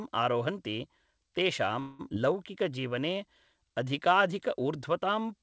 आरोहन्ति तेषां लौकिकजीवने अधिकाधिकऊर्ध्वतां